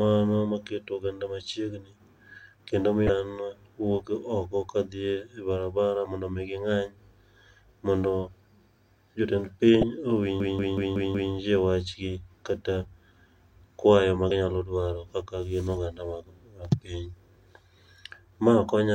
mano ma keto oganda ma chiegni kendo imiyo dhano wuok oko ka dhi e barabara mondo mi gi ng'any mondo jotend piny owinj e wach gi kata kwayo ma gi nyalo dwaro kaka gin oganda mag piny. Mae konyo